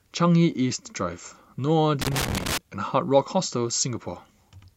Changi East Drive Noordin Lane and Hard Rock Hostel Singapore